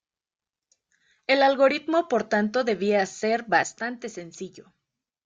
El algoritmo por tanto debía ser bastante sencillo.